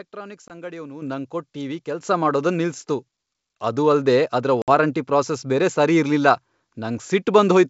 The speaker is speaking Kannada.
ಎಲೆಕ್ಟ್ರಾನಿಕ್ಸ್ ಅಂಗಡಿಯವ್ನು ನಂಗ್ ಕೊಟ್ ಟಿವಿ ಕೆಲ್ಸ ಮಾಡೊದನ್ ನಿಲ್ಸಿತು ಅದು ಅಲ್ದೆ ಅದ್ರ ವಾರಂಟಿ ಪ್ರಾಸೆಸ್ ಬೇರೆ ಸರಿ ಇರ್ಲಿಲ್ಲ ನಂಗ್ ಸಿಟ್ ಬಂದ್ ಹೋಯ್ತು.